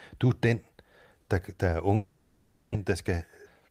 du er den, der, der er ungdom. den, der skal